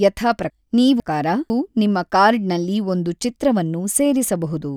ಯಥಾಪ್ರಕಾರ, ನೀವು ನಿಮ್ಮ ಕಾರ್ಡ್ನಲ್ಲಿ ಒಂದು ಚಿತ್ರವನ್ನು ಸೇರಿಸಬಹುದು.